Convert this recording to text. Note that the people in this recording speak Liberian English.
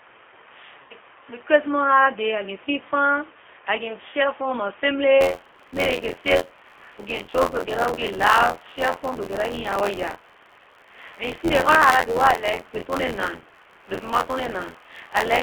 le- ley christmas holiday I can feel fine I can share fun with my family me and neh can sit we can joke together we can laugh share fun together in our yard and you see ley other holiday where I like ley twenty- nine november twenty- nine I like